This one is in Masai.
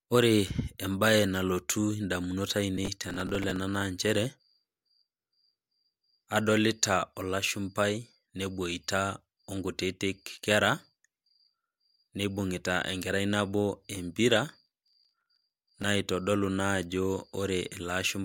Ore embae nalotu nadamunot ainei tenadol enanaa nchere olashumbai neboita onkutitik nebungita enkerai nabo empira natodolu naa ajo ore ilooshambai